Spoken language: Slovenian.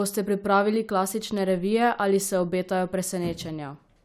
Boste pripravili klasične revije ali se obetajo presenečenja?